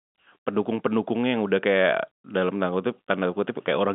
pendukung-pendukungnya yang udah kayak dalam tanda kutip tanda kutip kayak orang